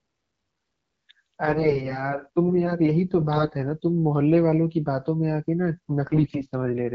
अरे यार तुम यार यही तो बात है ना तुम मोहल्ले वालों की बातों में आके ना नकली चीज समझ ले रहे